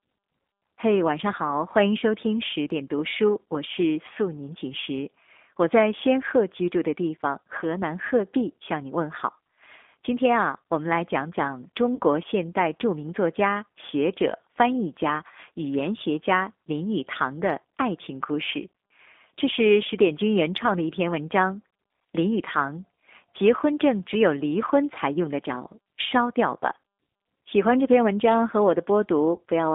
嘿，晚上好，欢迎收听十点读书，我是素年锦时，我在仙鹤居住的地方河南鹤壁向你问好。今天啊，我们来讲讲中国现代著名作家、学者、翻译家、语言学家林语堂的爱情故事。这是十点君原创的一篇文章，林语堂，结婚证只有离婚才用得着，烧掉吧。喜欢这篇文章和我的播读，不要